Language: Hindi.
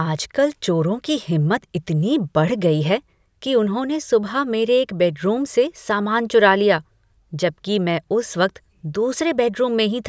आजकल चोरों की हिम्मत इतनी बढ़ गई है कि उन्होंने सुबह मेरे एक बेडरूम से सामान चुरा लिया, जबकि मैं उस वक्त दूसरे बेडरूम में ही